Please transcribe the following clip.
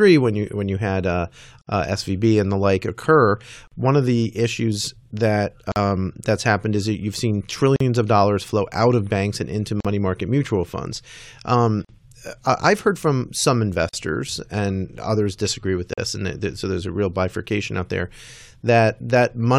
when you when you had uh, SVB and the like occur, one of the issues that um, that's happened is that you've seen trillions of dollars flow out of banks and into money market mutual funds. Um, I've heard from some investors, and others disagree with this, and th- so there's a real bifurcation out there. That that money